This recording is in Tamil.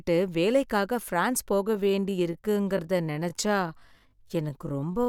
வேலைக்காக ஃபிரான்ஸ் போக வேண்டியிருக்குங்கிறத நெனச்சா எனக்கு ரொம்ப